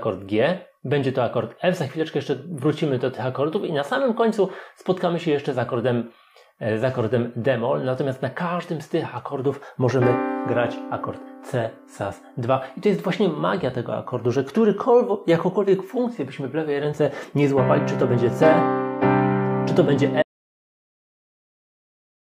akord G, będzie to akord F. Za chwileczkę jeszcze wrócimy do tych akordów i na samym końcu spotkamy się jeszcze z akordem, e, z akordem d Natomiast na każdym z tych akordów możemy grać akord C, SAS 2. I to jest właśnie magia tego akordu, że którykolwiek, jakokolwiek funkcję byśmy w lewej ręce nie złapali, czy to będzie C, czy to będzie